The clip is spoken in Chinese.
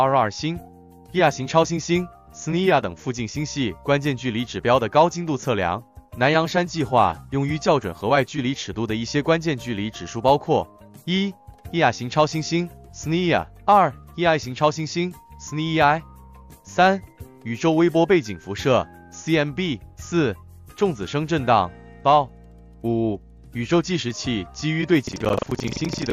r 二星、亚型超新星、SNIa 等附近星系关键距离指标的高精度测量。南洋山计划用于校准河外距离尺度的一些关键距离指数包括：一、伊亚型超新星 s n e a 二、Ei 型超新星 （SNeI）；三、宇宙微波背景辐射 （CMB）；四、重子声震荡包五、宇宙计时器。基于对几个附近星系的